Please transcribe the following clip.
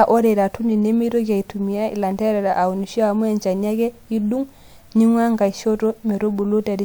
ore ratuni nemeitoki aaitumiya ilanterera aaunisho amuu enchani ake idung' ning'uaa enkaishoto metubulu